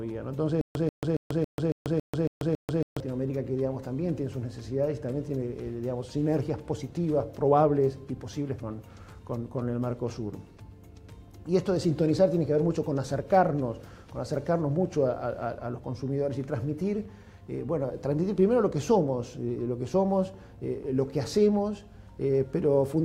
Entonces, Latinoamérica que, digamos, también tiene sus necesidades, y también tiene, digamos, sinergias positivas, probables y posibles con, con, con el Y esto de sintonizar tiene que ver mucho con acercarnos, acercarnos mucho a, los consumidores y transmitir, eh, bueno, transmitir primero lo que somos, eh, lo que somos, eh, lo que hacemos, pero